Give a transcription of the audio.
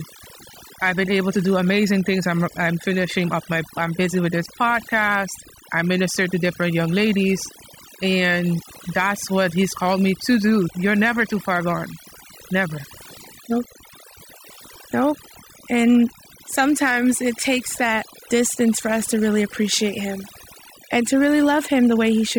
I've been able to do amazing things. I'm I'm finishing up my I'm busy with this podcast. I minister to different young ladies, and that's what he's called me to do. You're never too far gone, never. Nope. Nope. And sometimes it takes that distance for us to really appreciate him and to really love him the way he should